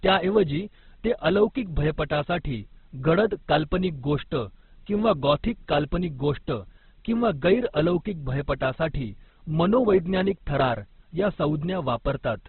त्याऐवजी ते अलौकिक भयपटासाठी गडद काल्पनिक गोष्ट किंवा गॉथिक काल्पनिक गोष्ट किंवा गैर अलौकिक भयपटासाठी 'मनोवैज्ञानिक थरार' या संज्ञा वापरतात.